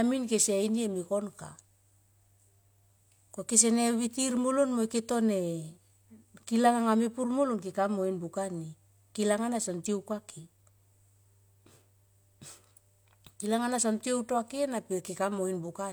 min kese inie me kon ka. Ko kese ne vitir molon mo ike to ne kilang anga mepur molon ke ka mui mo in buka ni, kelang ana son tou akua ke. Kelang an son tiou tua ke na keka mui mo in buka